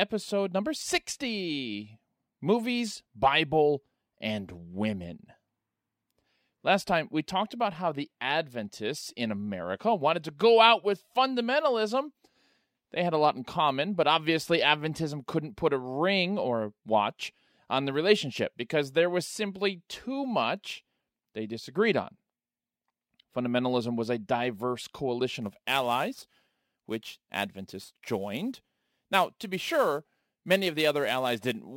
episode number 60 Movies, Bible, and Women. Last time we talked about how the Adventists in America wanted to go out with fundamentalism. They had a lot in common, but obviously Adventism couldn't put a ring or watch on the relationship because there was simply too much they disagreed on. Fundamentalism was a diverse coalition of allies, which Adventists joined. Now, to be sure, many of the other allies didn't